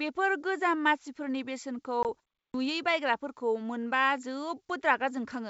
बेफोर गोजाम मासिफोरनि बेसेनखौ नुयै बायग्राफोरखौ मोनबा जोबोद रागा जोंखाङो।